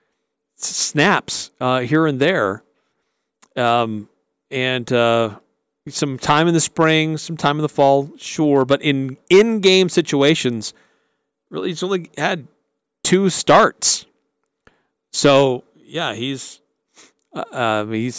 snaps uh, here and there, um, and uh, some time in the spring, some time in the fall, sure. But in in game situations, really, he's only had two starts. So yeah, he's uh, um, he's